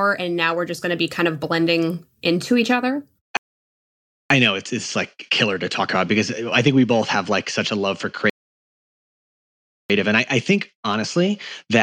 And now we're just going to be kind of blending into each other. I know it's it's like killer to talk about because I think we both have like such a love for creative. And I, I think honestly